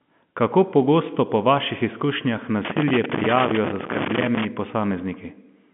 Kako pogosto po vaših izkušnjah nasilje prijavijo zaskrbljeni posamezniki?